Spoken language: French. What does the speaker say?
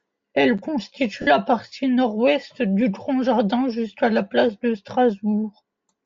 Elle constitue la partie nord-ouest du Grand Jardin jusqu’à la place de Strasbourg.